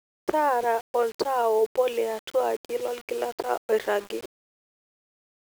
taara oltaa obo le atua aaji lolgilata oirragi